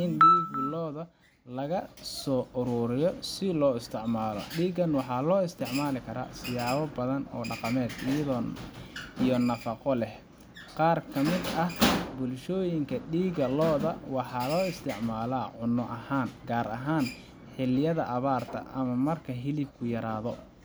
in dhiigga lo’da laga soo ururiyo si loo isticmaalo. Dhiiggan waxaa loo isticmaali karaa siyaabo badan oo dhaqameed iyo nafaqo leh. Qaar ka mid ah bulshooyinka, dhiigga lo’da waxaa loo isticmaalaa cunno ahaan, gaar ahaan xilliyada abaarta ama marka hilibku yaraado.